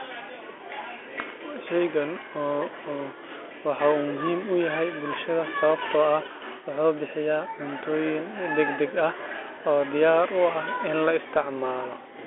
Shaygan waxa uu muhiim u yahay bulshada sababtoo ah wuxuu bixiyaa cuntooyin degdeg ah oo diyaar u ah in la isticmaalo,